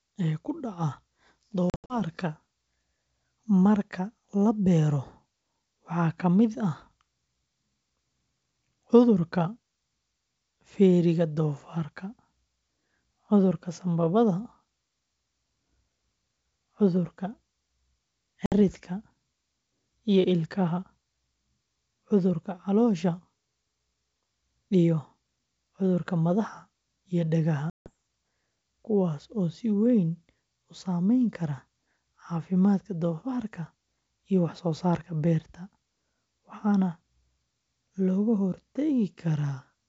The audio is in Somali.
ee ku dhaca doofaarka marka la beero waxaa ka mid ah cudurka feeriga doofaarka, cudurka sambabada, cudurka cirridka iyo ilkaha, cudurka caloosha, iyo cudurka madaxa iyo dhagaha, kuwaas oo si weyn u saameyn kara caafimaadka doofaarka iyo wax-soosaarka beerta, waxaana laga hortagi karaa